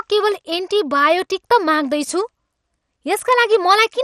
केवल एन्टिबायोटिक त माग्दैछु! यसका लागि मलाई किन